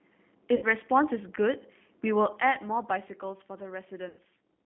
if response is good we will add more bicycles for the residents